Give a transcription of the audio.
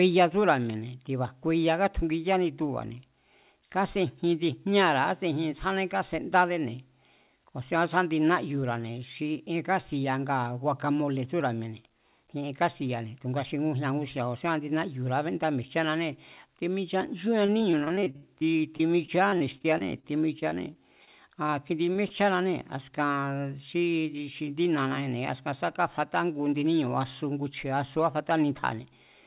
jkueya tsúra̱ mi̱e̱ne̱, ti̱ba̱ jkueya katjungiyáni tuba̱ne̱, kasejin indi jñáa̱ra̱ kásejin tsjání kásendádéne̱, ku̱a̱sín ku̱nisa indi yánu̱ra̱ne̱. Xi ien kástiya̱ ngua̱ guakamole̱ tsúra̱ mi̱e̱ne̱ xi ien kástiya̱ne̱, tu̱a xi ngujña- nguski̱a̱ ku̱a̱sín ku̱nisá indi náyu̱ra̱ kabéndá mi̱e̱jchánanée̱ timinchanchúña índi níñu̱nanée̱, timichiá ni̱xtianée̱, timichianée̱, a kjindi míéjchánanée̱ askan xi indí na̱ana̱ji̱nne̱ sá káfatá ngu indi ní'ñu̱ a'su ngu chje̱'asu káfatá nitjane̱